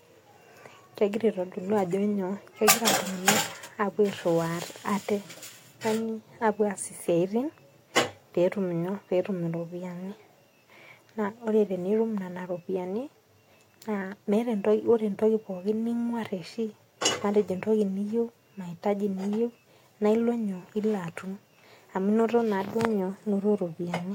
kegira aitodolu ajo nyoo, kegira apuo airriwaa ate, yani apuo aas isiaitin petum nyoo, petum iropiyiani. Naa ore tenitum nena ropiyiani, naa meeta ore entoki pookin ning'uar oshi, matejo entoki niyieu, mahitaji niyieu, na ilo nyoo, ilo atum. Amu noto naduo nyoo, noto ropiyiani.